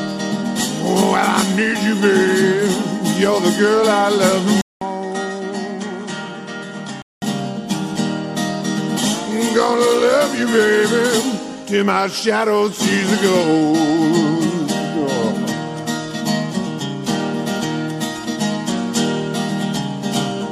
Oh, I need you, babe. You're the girl I love the most. I'm gonna love you, baby, till my shadow sees the gold.